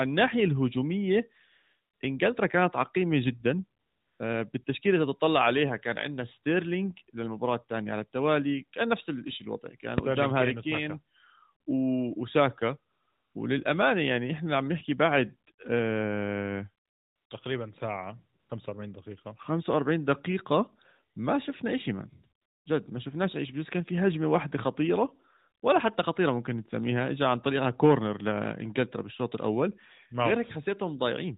الناحيه الهجوميه انجلترا كانت عقيمه جدا آه بالتشكيله اذا بتطلع عليها كان عندنا ستيرلينج للمباراه الثانيه على التوالي كان نفس الشيء الوضع كان قدام هاري كين وساكا وللامانه يعني احنا عم نحكي بعد آه، تقريبا ساعه 45 دقيقه 45 دقيقه ما شفنا شيء من جد ما شفناش اي شيء بجوز كان في هجمه واحده خطيره ولا حتى خطيره ممكن تسميها اجى عن طريقها كورنر لانجلترا بالشوط الاول غير هيك حسيتهم ضايعين